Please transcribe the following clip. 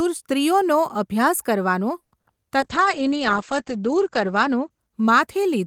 સ્ત્રીઓનો અભ્યાસ કરવાનું, તથા એની આફત દૂર કરવાનું માથે